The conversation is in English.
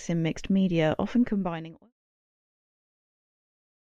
in mixed media, often combining oil painting with digital artmaking.